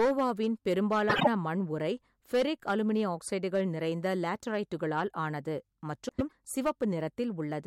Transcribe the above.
கோவாவின் பெரும்பாலான மண் உறை ஃபெர்ரிக்-அலுமினிய ஆக்சைடுகள் நிறைந்த லேட்டரைட்டுகளால் ஆனது மற்றும் சிவப்பு நிறத்தில் உள்ளது.